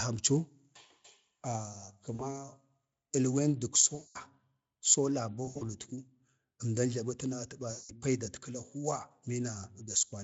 dəlam co kəmaa əlwen dək sda, sda bohol ətku əmdan jləmətəna atə bani paidat kəla huuwa mina gaskwaləm